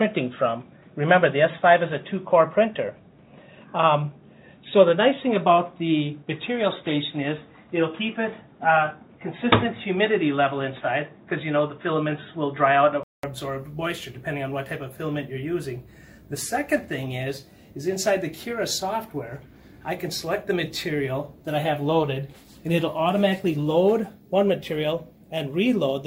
printing from. Remember, the S5 is a two-core printer. Um, so the nice thing about the material station is it'll keep it uh, consistent humidity level inside because you know the filaments will dry out or absorb moisture depending on what type of filament you're using. The second thing is, is inside the Cura software, I can select the material that I have loaded and it'll automatically load one material and reload the